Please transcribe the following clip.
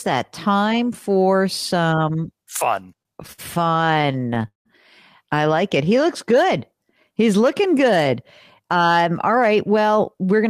that time for some fun? Fun. I like it. He looks good. He's looking good. Um, all right. Well, we're going